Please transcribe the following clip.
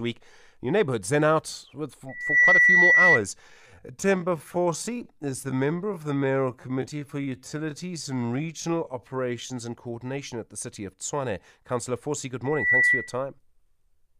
week. Your neighbourhood's then out with, for, for, quite a few more hours. Themba Fosi is the member of the Mayoral Committee for Utilities and Regional Operations and Coordination at the City of Tshwane. Councillor Fosi, good morning. Thanks for your time.